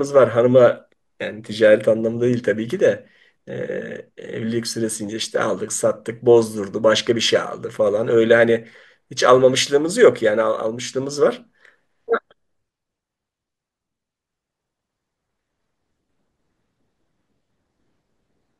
var hanıma yani ticaret anlamında değil tabii ki de Ee, evlilik süresince işte aldık sattık bozdurdu başka bir şey aldı falan öyle hani hiç almamışlığımız yok yani al- almışlığımız var.